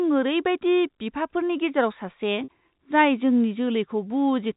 ओरैबायदि बिफाफोरनि गेजेराव सासे, जाय जोंनि जोलैखौ बुजिथारा!